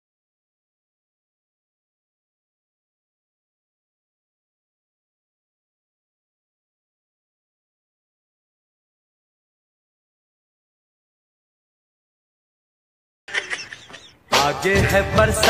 आगे है